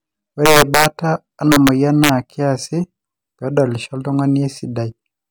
ore baata enamoyian naa keasi peedolisho oltungani esidai